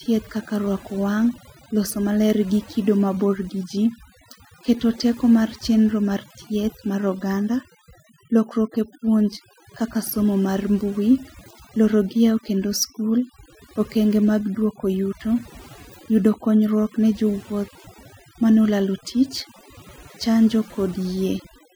thieth kaka rwako wang', loso maler gi kido mabor gi jii, keto teko mar chendro mar thieth mar oganda, lokruok e puonj, kaka somo mar mbui, loro gi yaw kendo skul, okenge mag duoko yuto, yudo konyruok ne jo wuoth mane olalo tich, chanjo kod yie